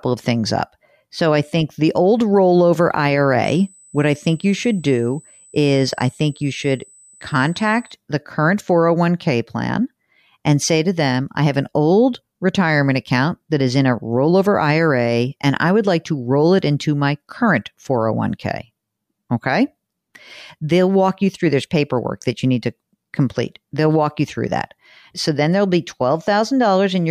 of things up. So I think the old rollover IRA, what I think you should do is I think you should contact the current 401k plan and say to them, I have an old retirement account that is in a rollover IRA and I would like to roll it into my current 401k. Okay. They'll walk you through, there's paperwork that you need to complete. They'll walk you through that. So then there'll be $12,000 in your